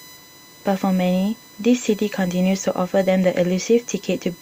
but for many this city continues to offer them the elusive ticket